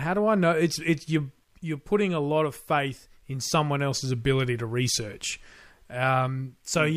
how do I know? It's it's you you're putting a lot of faith in someone else's ability to research. Um, so hmm.